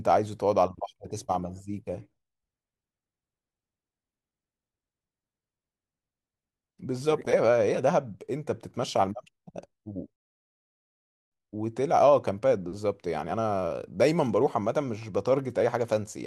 أنت عايزه تقعد على البحر تسمع مزيكا بالظبط هي بقى هي دهب انت بتتمشى على الممشى و- وتلع اه كامبات بالظبط يعني انا دايما بروح عامه مش بتارجت اي حاجه فانسي